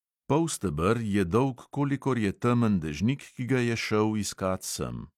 Polsteber je dolg, kolikor je temen dežnik, ki ga je šel iskat sem.